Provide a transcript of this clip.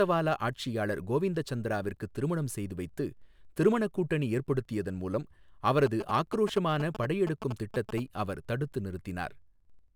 கஹதவாலா ஆட்சியாளர் கோவிந்தச்சந்திராவிற்கு திருமணம் செய்து வைத்து திருமண கூட்டணி ஏற்படுத்தியதன் மூலம் அவரது ஆக்கிரோஷமான படையெடுக்கும் திட்டத்தை அவர் தடுத்து நிறுத்தினார்.